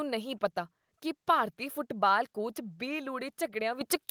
ਨਹੀਂ ਪਤਾ ਕੀ ਭਾਰਤੀ ਫੁਟਬਾਲ ਕੋਚ ਬੇਲੋੜੇ ਝਗੜਿਆਂ ਵਿੱਚ